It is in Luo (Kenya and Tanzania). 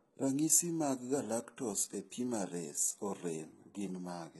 Ranyisi maggalactose epimerase orem gin mage?